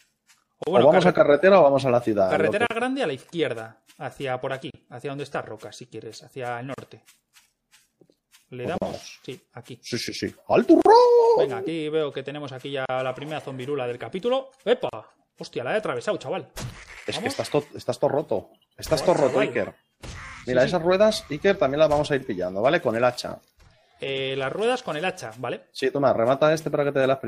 vamos a carretera o vamos a la ciudad. Carretera grande a la izquierda, hacia por aquí, hacia donde está Roca, si quieres, hacia el norte. ¿Le pues damos? Sí, aquí. Sí, sí, sí. ¡Al turro! Venga, aquí veo que tenemos aquí ya la primera zombirula del capítulo. ¡Epa! Hostia, la he atravesado, chaval. Es que estás todo roto. Estás todo roto, Iker. Mira, esas ruedas, Iker, también las vamos a ir pillando, ¿vale? Con el hacha. Eh, las ruedas con el hacha, ¿vale? Sí, toma, remata este para que te dé la